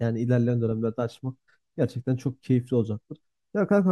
yani ilerleyen dönemlerde açmak gerçekten çok keyifli olacaktır. Ya kanka